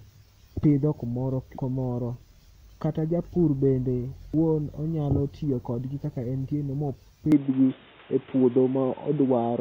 tedo kumoro kata japur bende owuon onyalo tiyo kodgi kaka entie no ma opidhgi e puodho ma odwaro